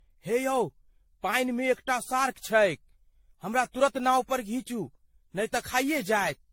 हे यौ पानिमे एकटा शार्क छैक, हमरा तुरन्त नाव पर घीचू, नै तऽ खाइए जाएत।